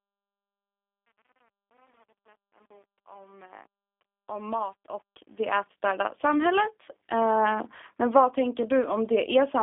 fri tanke eller ja men någonting. Någon hade släppt en bok om eh, om mat och det ätstörda samhället. Eh, men vad tänker du om det? Är